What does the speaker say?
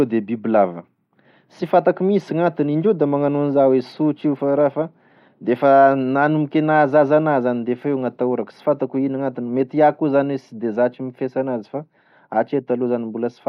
da bibilava sy fantako misy gn'atony, indreo da magnano anazy hoe sotry io fa ra fa efa nanombiky e nahazaza anahy zany defa io gantahorako sy fantako hoe ino gnatony ,mety iaho koa zany sy de zatry mifesa anazy fa atreto aloa mbola sy